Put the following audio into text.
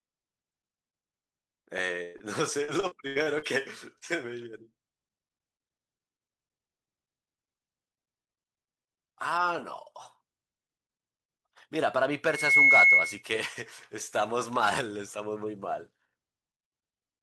eh, no sé, es lo primero que se me viene. Ah, no. Mira, para mí persa es un gato, así que estamos mal, estamos muy mal.